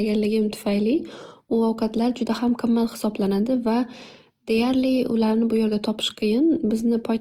yashaganim tufayli, u ovqatlar juda ham qimmat hisoblanadi va deyarli ularni bu yerda topish qiyin. Bizni